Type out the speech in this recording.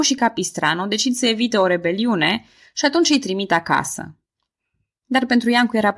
și Capistrano decid să evite o rebeliune și atunci îi trimit acasă. Dar pentru Iancu era